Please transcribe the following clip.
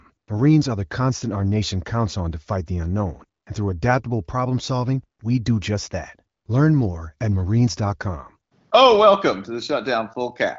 Marines are the constant our nation counts on to fight the unknown. And through adaptable problem solving, we do just that. Learn more at marines.com. Oh, welcome to the Shutdown Fullcast.